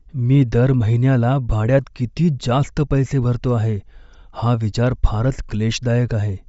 मी दर महिन्याला भाड्यात किती जास्त पैसे भरतो आहे हा विचार फारच क्लेशदायक आहे.